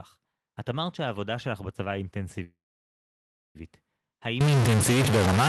את אמרת שהעבודה שלך בצבא היא אינטנסיבית. האם היא אינטנסיבית ברמה שהרופא שלך אומר,